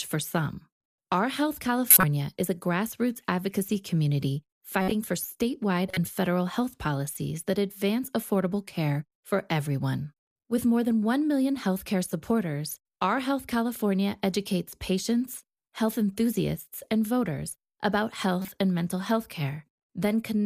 for some. Our Health California is a grassroots advocacy community fighting for statewide and federal health policies that advance affordable care for everyone. With more than 1 million healthcare supporters, our Health California educates patients, health enthusiasts, and voters about health and mental health care, then connects